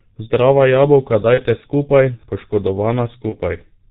Zdrava jabolka dajte skupaj, poškodovana skupaj.